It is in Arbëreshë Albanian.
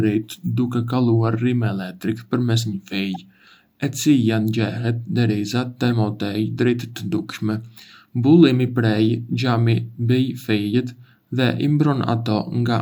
dritë duke kaluar rrymë elektrike përmes një fije, e cila nxehet derisa të emetojë dritë të dukshme. Mbulimi prej xhami mbyll fijet dhe i mbron ato nga